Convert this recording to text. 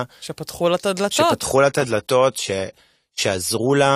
שפתחו לה את הדלתות. שפתחו לה את הדלתות, שעזרו לה,